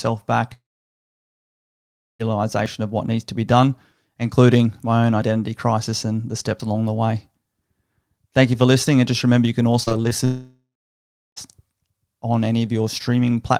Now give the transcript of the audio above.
myself back, realization of what needs to be done, including my own identity crisis and the steps along the way. Thank you for listening. And just remember, you can also listen on any of your streaming